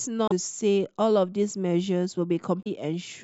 not to say all of these measures will be completely ensure